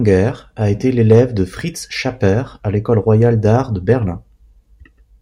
Unger a été l'élève de Fritz Schaper à l'école royale d'art de Berlin.